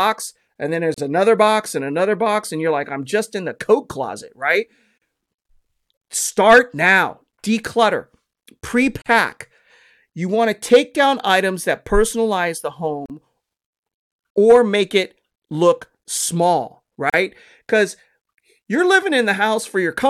box and then there's another box and another box and you're like I'm just in the coat closet, right? Start now. Declutter. Pre-pack. You want to take down items that personalize the home or make it look small, right? Cuz you're living in the house for your